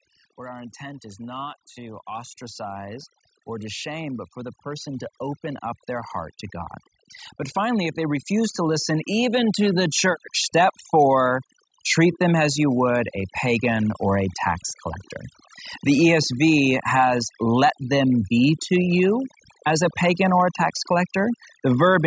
where our intent is not to ostracize or to shame, but for the person to open up their heart to God. But finally, if they refuse to listen even to the church, step four, Treat them as you would a pagan or a tax collector. The ESV has let them be to you as a pagan or a tax collector. The verb